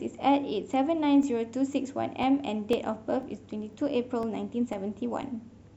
is S eight seven nine zero two six one M and date of birth is twenty two April nineteen seventy one